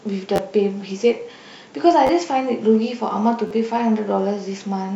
with the payment he said because I just find it rugi for amma to pay five hundred dollar this